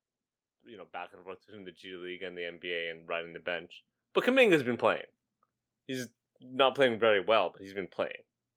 you know, back and forth between the G League and the NBA and riding the bench. But Kuminga's been playing. He's not playing very well, but he's been playing.